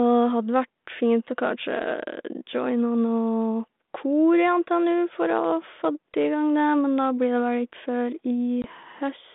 hadde vært fint å kanskje joina noe kor i NTNU for å fått i gang det, men da blir det vel ikke før i